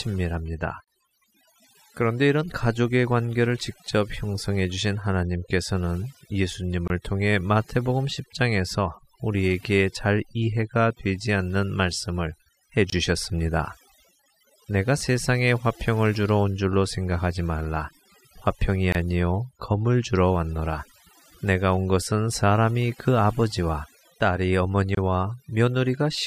친밀합니다. 그런데 이런 가족의 관계를 직접 형성해 주신 하나님께서는 예수님을 통해 마태복음 10장에서 우리에게 잘 이해가 되지 않는 말씀을 해 주셨습니다. 내가 세상에 화평을 주러 온 줄로 생각하지 말라. 화평이 아니요 검을 주러 왔노라. 내가 온 것은 사람이 그 아버지와 딸이 어머니와 며느리가